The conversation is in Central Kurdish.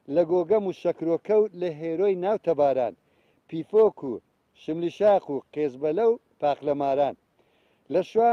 لە گۆگەم و شەکرۆکە و لە هێرۆی ناوتەباران پیفۆک و شملی شاخ و قێزبەلە و پاخلەماران لە شوان